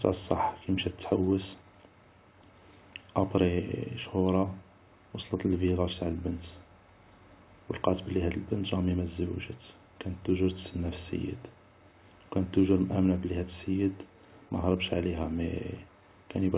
تاع الصح كي مشات تحوس ابري شهورا ، وصلت للفيلاج تاع البنت ، ولقات بلي هاد البنت جامي ما زوجت ، كانت توجور تسنا في السيد ، و كانت توجور مامنا بلي هاد سيد ماهربش عليها ، مي كان